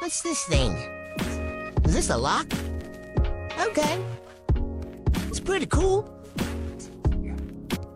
What's this thing? Is this a lock? Okay. It's pretty cool.